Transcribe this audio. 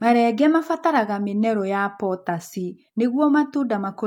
Marenge mabataraga minerũ ya potasi nĩguo matunda makũre